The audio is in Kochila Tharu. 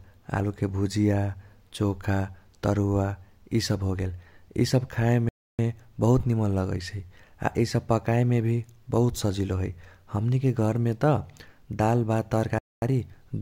आलूके भुजिया, चोखा, तरुवा इसब होगेल। इसब खाएमे बहुत निमन लगैसै। आ इसब पकाये मे भी बहुत सजिलो है। हमनीके घरमे त दाल भात तरकारी